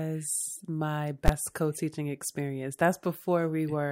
was my best co-teaching experience. That's before we were